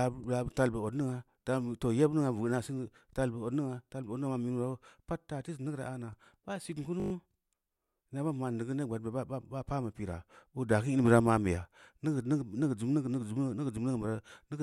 laa bid tal bu odningna, too yeb ningna vedna sin neu, tal bu odningua tal bu odningna, yee pad teu sin neugeura yee aa naa baa sitn kunu, ina ban ma’n neu geu neb gbaad bid baa pan bu piraa boo daa kin in bira ma’n beya, neu geud zum neu’n beyo neugeud